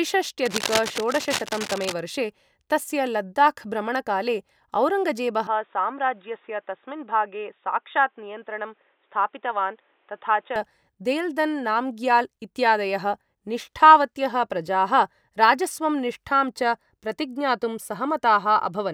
त्रिषष्ट्यधिक षोडशशतं तमे वर्षे, तस्य लद्दाख् भ्रमणकाले, औरङ्गजेबः साम्राज्यस्य तस्मिन् भागे साक्षात् नियन्त्रणं स्थापितवान् तथा च देल्दन् नाम्ग्याल् इत्यादयः निष्ठावत्यः प्रजाः राजस्वं निष्ठां च प्रतिज्ञातुं सहमताः अभवन्।